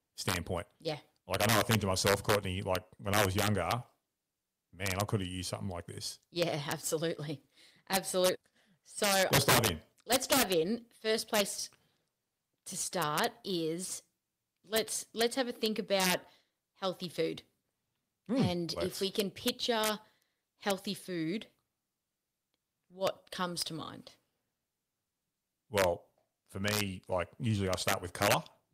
standpoint. Yeah. Like I know I think to myself, Courtney, like when I was younger, man, I could have used something like this. Yeah, absolutely. Absolutely. So let's I, dive in. Let's dive in. First place to start is let's let's have a think about healthy food. Mm, and let's. if we can picture healthy food, what comes to mind? Well, for me, like usually I start with color,